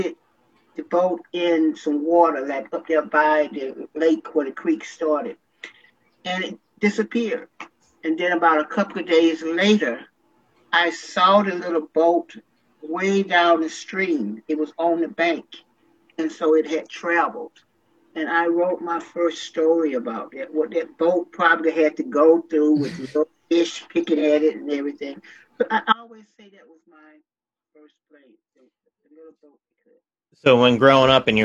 it the boat in some water, like up there by the lake where the creek started, and it disappeared. And then about a couple of days later, I saw the little boat way down the stream. It was on the bank, and so it had traveled and I wrote my first story about that. What that boat probably had to go through with fish picking at it and everything. But I So when growing up and you're